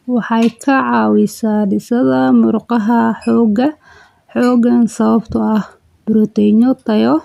Waxay ka caawisaa dhisidda murqaha xooggan sababtoo ah borotiinno tayo